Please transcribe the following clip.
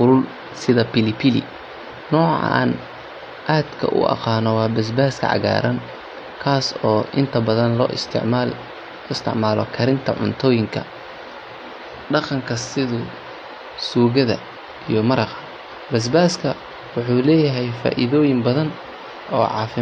kulul setha pilipli noca aa adka u aqanah wa basbaska ka cagaran kaso intabathan lo isticmalah karinta cuntoyinka daqanka setha sugatho iyoh maraqa basbaska waxuleeyahay faithoyin bathan oo cafimad